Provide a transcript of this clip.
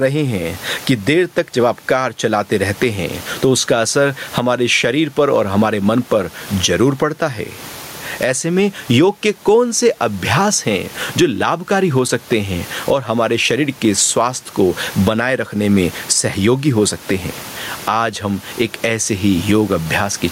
रहे हैं कि देर तक जब आप कार चलाते रहते हैं तो उसका असर हमारे शरीर पर और हमारे मन पर जरूर पड़ता है ऐसे में योग के कौन से अभ्यास हैं जो लाभकारी हो सकते हैं और हमारे शरीर के स्वास्थ्य को बनाए रखने में सहयोगी हो सकते हैं आज हम एक ऐसे ही योग अभ्यास की